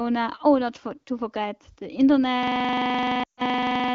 Corona. Oh, not for, to forget the internet.